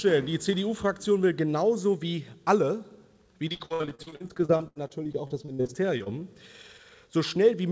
die CDU-Fraktion will genauso wie alle wie die Koalition insgesamt und natürlich auch das Ministerium, so schnell wie